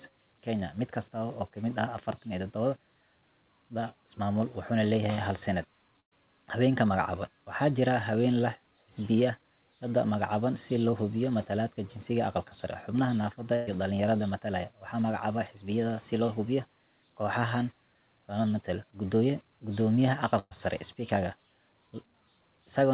Kenya, mid kasta oo ka mid ah 47-da ismaamul wuxuu leeyahay hal Senatar. Haweenka magacaaban Waxaa jira haween ay xisbiyadu magacaabaan si loo hubiyo matalaadda jinsiga ee Aqalka Sare.